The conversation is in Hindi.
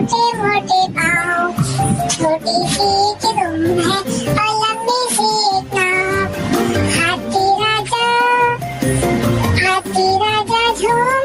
मोटे मोटे पाँव छोटी सी एक दुम है और लंबी सी एक नाव हाथी राजा हाथी राजा झूम